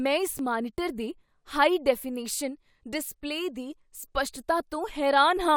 ਮੈਂ ਇਸ ਮਾਨੀਟਰ ਦੇ ਹਾਈ ਡੈਫੀਨੇਸ਼ਨ ਡਿਸਪਲੇਅ ਦੀ ਸਪਸ਼ਟਤਾ ਤੋਂ ਹੈਰਾਨ ਹਾਂ